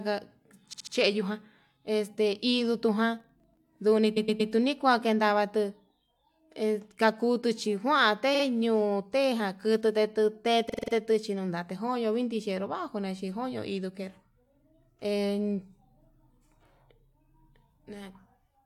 cheyuján este induu tujan nduni tuu nikua tundavtuu kakutu xhikuan tei ño'o tejan kutu tetuu, teteti chinan tejoño vinti vixhenru kuan undeni koño xhero nuker een na